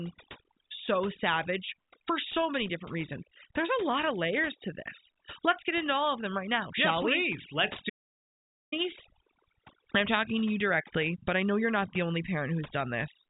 so savage for so many different reasons. There's a lot of layers to this. Let's get into all of them right now, yeah, shall please, we? Please, let's do Denise, I'm talking to you directly, but I know you're not the only parent who's done this.